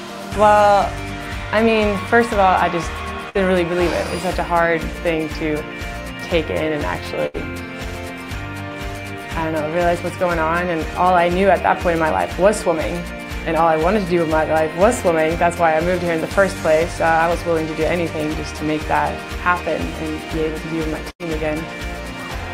Well, I mean, first of all, I just didn't really believe it. It's such a hard thing to take in and actually, I don't know, realize what's going on. And all I knew at that point in my life was swimming and all I wanted to do with my life was swimming. That's why I moved here in the first place. Uh, I was willing to do anything just to make that happen and be able to be with my team again.